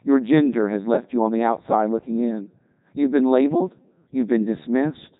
Your gender has left you on the outside looking in. You've been labeled, you've been dismissed.